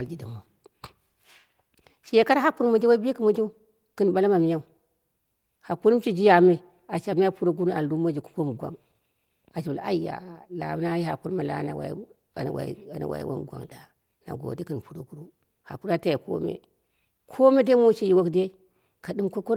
ɓalmaitiu shiye koro hakuri woi bikɨmonjiu gɨu ɓala ma miyau hakuri mɨ shiji yu me ashi almai puroguruwu an lumaji ko goko mɨ gwang ashi ɓalmai aiya la naya hakuri me a wai ana wai ana wai wom gwang ɗa na gode gɨn puroguruwu abu atai komei kome muu shi yiwo dei, ka ɗɨm kokori